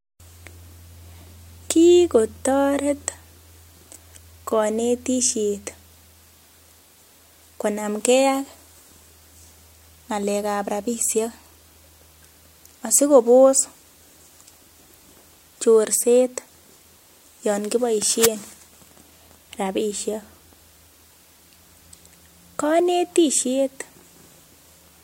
Kikotoret konetishet konamkee ak ngalekap rapishek asikopos chorset Yoon kiboishen rapishek konetishet